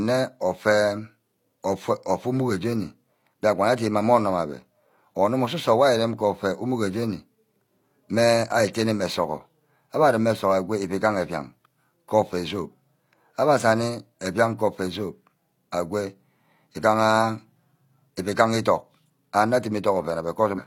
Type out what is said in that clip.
nne ofa imugho jeni. biakpan adimi-nne onum abbeh onum osusor wor ari nni rem ke ofa imugho jeni mme ari ethne mme esoghi. abbe arem esoghi ago ufu gaha eviang ke ofe zop. abbe asaní efíang ke ofe zop egwe ívugaha íduck anor adimi iduck oven